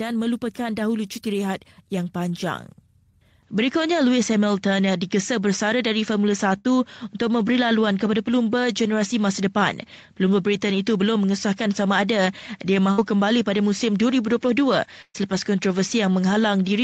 dan melupakan dahulu cuti rehat yang panjang. Berikutnya, Lewis Hamilton yang digesa bersara dari Formula 1 untuk memberi laluan kepada pelumba generasi masa depan. Pelumba Britain itu belum mengesahkan sama ada dia mahu kembali pada musim 2022 selepas kontroversi yang menghalang dirinya